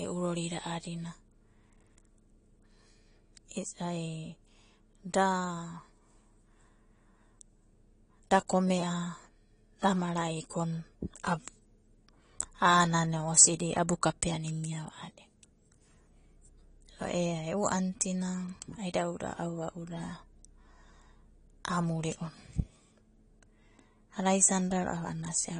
e'u rorina irau ia'adine. Isai da komea, da marai, ko a'anana osidi abu kapea e mia a'adina. O e'a antina, aida'udu, aua'uda, amuriuna anai aisanroava, a'sia